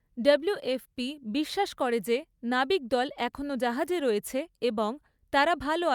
WFP বিশ্বাস করে যে নাবিকদল এখনও জাহাজে রয়েছে এবং তারা 'ভালো'